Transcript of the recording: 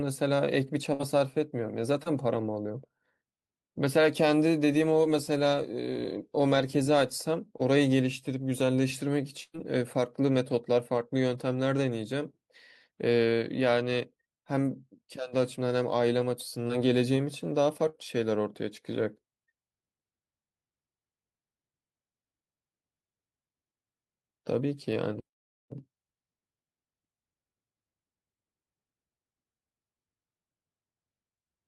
mesela ek bir çaba sarf etmiyorum. Ya zaten paramı alıyorum. Mesela kendi dediğim o mesela e, o merkezi açsam orayı geliştirip güzelleştirmek için e, farklı metotlar, farklı yöntemler deneyeceğim. E, yani hem kendi açımdan hem ailem açısından geleceğim için daha farklı şeyler ortaya çıkacak. Tabii ki yani.